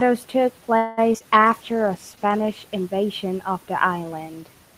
took place after a Spanish invasion of the island.